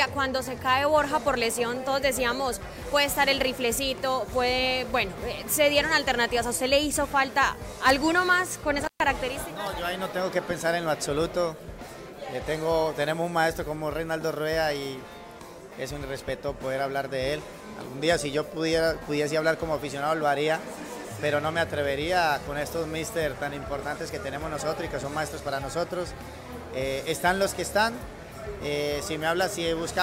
Cuando se cae Borja por lesión, todos decíamos, puede estar el riflecito, puede, bueno, eh, se dieron alternativas. ¿A usted le hizo falta alguno más con esas características? No, yo ahí no tengo que pensar en lo absoluto. Eh, tengo, tenemos un maestro como Reinaldo Rueda y es un respeto poder hablar de él. Algún día si yo pudiese hablar como aficionado lo haría, pero no me atrevería con estos mister tan importantes que tenemos nosotros y que son maestros para nosotros. Eh, están los que están. Eh, si me habla, si busca